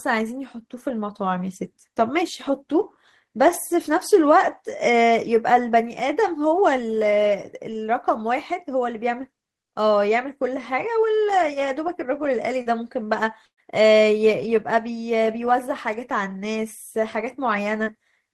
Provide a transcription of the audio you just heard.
مثلا عايزين يحطوه في المطاعم يا ستي طب ماشي حطوه بس في نفس الوقت آه، يبقى البني آدم هو ال- الرقم واحد هو اللي بيعمل اه يعمل كل حاجة وال يا دوبك الرجل الآلي ده ممكن بقى آه، ي- يبقى بي بيوزع حاجات على الناس حاجات معينة